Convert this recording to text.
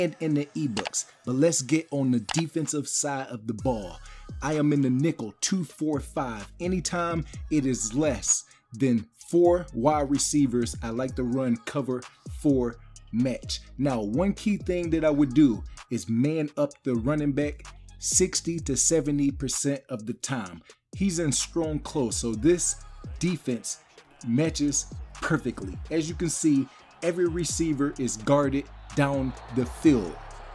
in the ebooks. But let's get on the defensive side of the ball. I am in the nickel 245. Anytime it is less than four wide receivers, I like to run cover four match. Now, one key thing that I would do is man up the running back 60 to 70% of the time. He's in strong close, so this defense matches perfectly. As you can see, every receiver is guarded down the field.